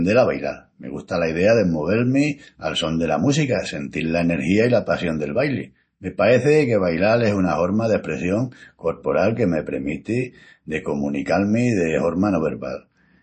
a bailal. Me gusta la idea de movel-mi al son dela música, sentil la energía i la passión del baili. Me paeci que bailal es una horma d'espressión corporal que me premiti de comunical-mi de horma no verbal,